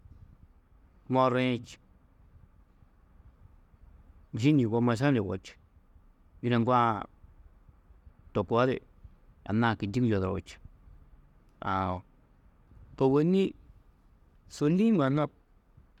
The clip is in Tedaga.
morriĩ či, yî ni yugó, maša ni yugó či, dîne ŋgoo-ã to koo di anna-ã kînjigi yoduro či, aã, ôwonni sôlli-ĩ mannu